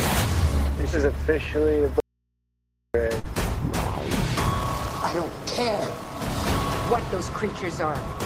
is officially above grade. I don't care what those creatures are.